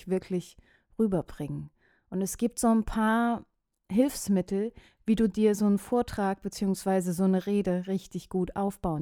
wirklich rüberbringen. Und es gibt so ein paar Hilfsmittel, wie du dir so einen Vortrag beziehungsweise so eine Rede richtig gut aufbauen